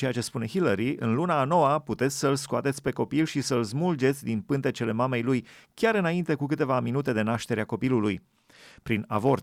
ceea ce spune Hillary, în luna a noua puteți să-l scoateți pe copil și să-l smulgeți din pântecele mamei lui, chiar înainte cu câteva minute de nașterea copilului. Prin avort,